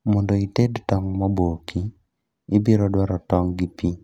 Mondo ited tong' moboki, ibiro dwaro tong' gi pii